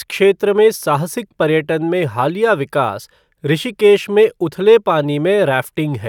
क्षेत्र में साहसिक पर्यटन में हालिया विकास ऋषिकेश में उथले पानी में रैफ़्टिंग